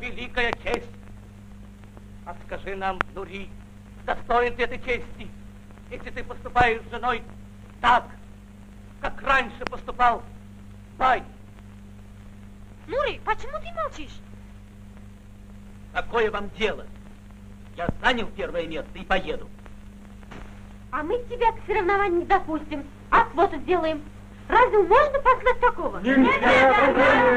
великая честь. А скажи нам, Нури, достоин ты этой чести, если ты поступаешь с женой так, как раньше поступал Бай? Нури, почему ты молчишь? Какое вам дело? Я занял первое место и поеду. А мы тебя к соревнованию не допустим. А вот сделаем. Разве можно послать такого? Нельзя,